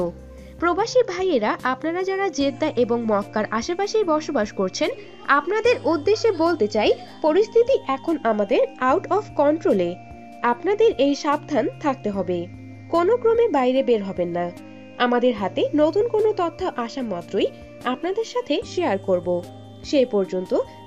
প্রবাসী ভাইয়েরা আপনারা যারা জেদ্দা এবং মক্কার আশেপাশেই বসবাস করছেন আপনাদের উদ্দেশ্যে বলতে চাই পরিস্থিতি এখন আমাদের আউট অফ কন্ট্রোলে আপনাদের এই সাবধান থাকতে হবে কোনো ক্রমে বাইরে বের হবেন না আমাদের হাতে নতুন কোনো তথ্য আসা মাত্রই আপনাদের সাথে শেয়ার করব সে পর্যন্ত